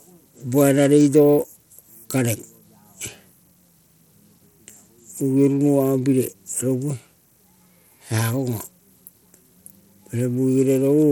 pai nane itogo kaneng. Munge runuaong pine rong ve agonga peleng muge geniong rona o